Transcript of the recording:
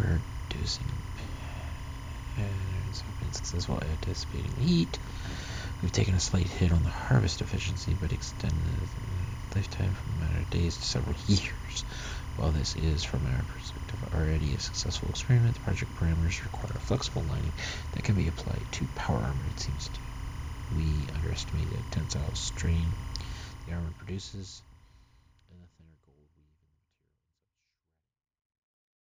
newer reducing patterns have been successful at dissipating the heat. We've taken a slight hit on the harvest efficiency, but extended the lifetime from a matter of days to several years. While this is, from our perspective, already a successful experiment, the project parameters require a flexible lining that can be applied to power armor, it seems to. We underestimate the tensile strain the armor produces and the thinner gold weave in the material ends up shredding.